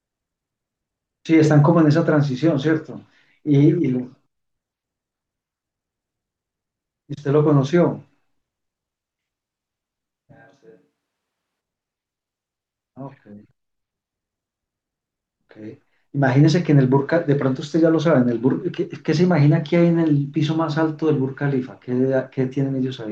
sí, están como en esa transición, ¿cierto? Y, y lo- usted lo conoció. Ah, usted. Ah, ok. Ok. Imagínese que en el Burj, Khal- de pronto usted ya lo sabe, en el Burj- ¿qué, qué se imagina que hay en el piso más alto del Burj Khalifa? ¿Qué, qué tienen ellos